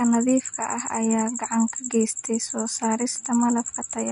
nadiifka ah ayaa gacan ka geysta soo saarista malab tayo